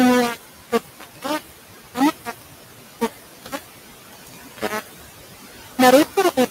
a podpory, hlavne emocionálnej a fyzickej, počas pôrodu. Na rozdiel od